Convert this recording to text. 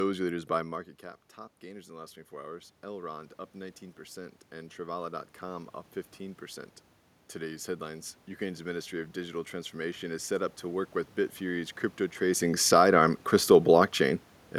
Those leaders by market cap. Top gainers in the last 24 hours Elrond up 19% and Travala.com up 15%. Today's headlines Ukraine's Ministry of Digital Transformation is set up to work with Bitfury's crypto tracing sidearm Crystal blockchain in